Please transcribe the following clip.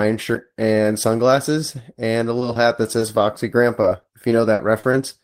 shirt and sunglasses and a little hat that says Voxy Grandpa. If you know that reference,